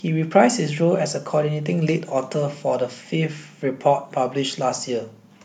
he reprised his role as a coordinating lead author for the fifth report published last year